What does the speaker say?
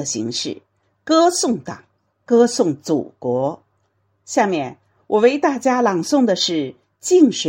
形式歌颂党，歌颂祖国。下面我为大家朗诵的是静水